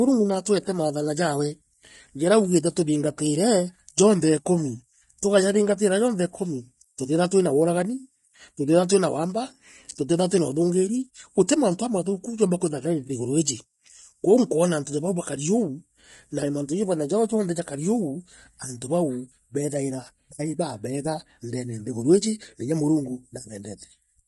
murungu niatuete maathana jawe. jara augitetuthingatire jonthe ikumi. Twaja thingatira jonthe ikumi. tutithire tuinau uragani. tutithirwa tuinawamba. tutithira tuinau thungiri utimantu jamathuku jaithiraja inthiiji. Kou koona antu jaba ubakariaou na mantu jauukoonajao jonthe jakariou. antu bau baithaira baibabega ndene ya nthiguruiji nakinya murungu na bendete.